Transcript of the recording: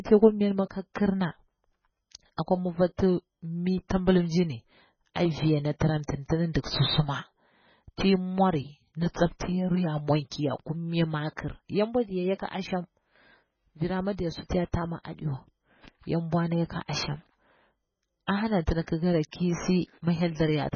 nati yakwa mnyan ma ka kirna akwa mafa nati mi tabal mjini riya na tiramtani ti didik susuma ti mwari, ndi tsapti yaru yor mwanki yar kumnya makir, yobwa diya yoka asham vira ma diya suti ya taa ma aɗiwa, ya bwana yaka asham a hora anti ndi kirari kisi mi hyel tharra yata